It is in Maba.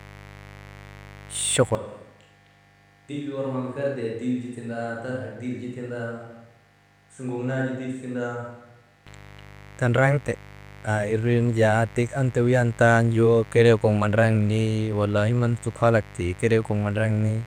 chokol dil worŋoonu ferdee dil ju tindaa tarhak dil ju tindaa, sunŋok naa ju dil tindaa, tandraŋte aa irnu jaa dek an tawiyan tan ju bee kok madraŋni wala imam lutokfalak ti keree kok mandraŋni,